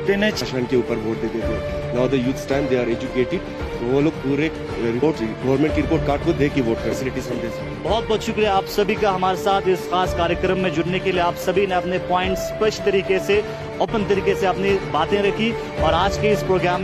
देना चाहिए के ऊपर वोट देते थे now the youth they are educated तो वो लोग पूरे रिपोर्ट uh, गवर्नमेंट की रिपोर्ट कार्ड को देख के वोट फैसिलिटी समझे बहुत बहुत शुक्रिया आप सभी का हमारे साथ इस खास कार्यक्रम में जुड़ने के लिए आप सभी ने अपने पॉइंट स्पष्ट तरीके से ओपन तरीके से अपनी बातें रखी और आज के इस प्रोग्राम